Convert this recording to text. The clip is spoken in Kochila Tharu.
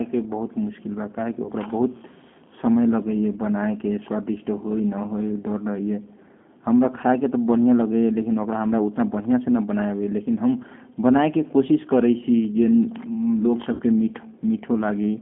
के बहुत मुस्किल बा काहे की ओकरा बहुत समय लागेला बनाए के स्वदिष्ट होई नहोई डर रहइए हमरा खाए त बनिया लगाईए लेखिन हमरा ओकारा बनिया बनाए नअबइए हम ओकारा बनाए के कोसिस करईसी जे लोग सबके मिठो लागी